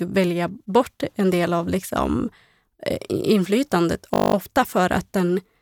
typ välja bort en del av liksom, eh, inflytandet ofta för att den